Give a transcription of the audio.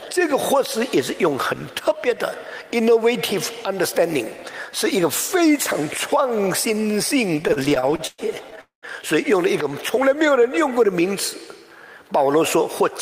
这个“霍斯也是用很特别的 innovative understanding，是一个非常创新性的了解，所以用了一个从来没有人用过的名词。保罗说“霍